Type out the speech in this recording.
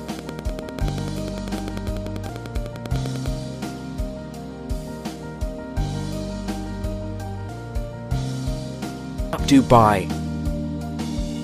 Dubai.